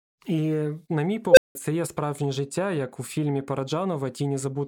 І, на мій погляд, це є справжнє життя, як у фільмі Параджанова Тіні забутих